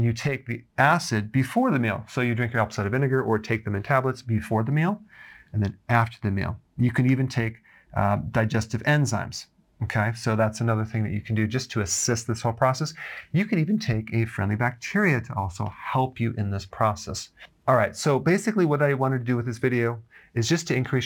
you take the acid before the meal. So you drink your apple cider vinegar or take them in tablets before the meal and then after the meal. You can even take uh, digestive enzymes. Okay, so that's another thing that you can do just to assist this whole process. You can even take a friendly bacteria to also help you in this process. All right, so basically, what I wanted to do with this video is just to increase